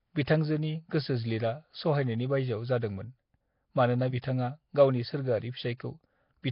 बिथांजोनि गोसोज्लिरा सहायनायनि बायजोआव जादोंमोन, मानोना बिथांआ गावनि सोरगोआरि फिसाइखौ